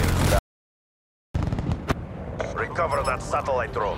is cover that satellite drone.